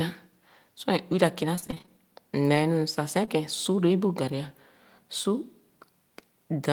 Sor éuwwa kinà sēn, m’lɛɛ nunu sah sikén su ō ibugu garri ā su